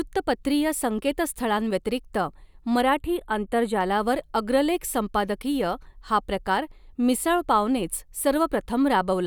वृत्तपत्रीय संकेतस्थ़ळांव्यतिरिक्त मराठी आंतरजालावर अग्रलेख संपादकीय हा प्रकार मिसळपावनेच सर्वप्रथम राबवला.